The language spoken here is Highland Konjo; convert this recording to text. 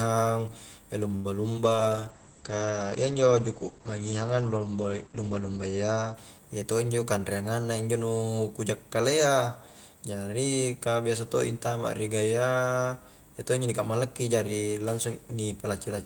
lumba-lumba ka iyanjo juku' mangihanga nu lumba-lumbayya iya to injo kanreangang na injo nu ku jakkala iyya jari ka biasa to i antama ri gae a iya to injo ni kammalaki jari langsung ni palacci-lacciri